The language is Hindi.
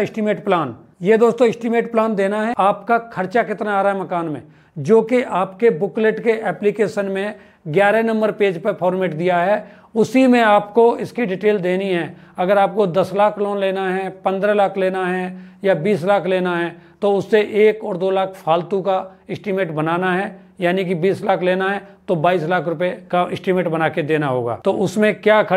एस्टीमेट प्लान ये दोस्तों एस्टीमेट प्लान देना है आपका खर्चा कितना आ रहा है मकान में जो कि आपके बुकलेट के एप्लीकेशन में 11 नंबर पेज पर फॉर्मेट दिया है उसी में आपको इसकी डिटेल देनी है अगर आपको 10 लाख लोन लेना है 15 लाख लेना है या 20 लाख लेना है तो उससे एक और दो लाख फालतू का इस्टीमेट बनाना है यानी कि 20 लाख लेना है तो 22 लाख रुपए का इस्टीमेट बना के देना होगा तो उसमें क्या